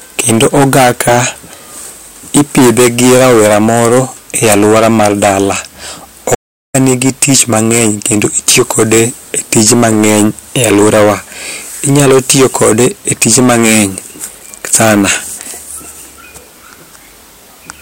kendo ogaka ipidhe gi rawera moro e aluora mar dala. nigi tich mang'eny kendo itiyo kode e tije mang'eny e aluorawa. Inyalo tiyo kode e tije mang'eny sana.